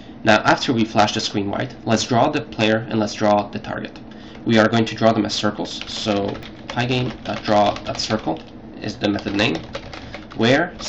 Now after we flash the screen white, let's draw the player and let's draw the target. We are going to draw them as circles, so pygame.draw.circle is the method name, where